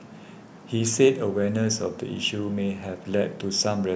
he said awareness of the issue may have led to some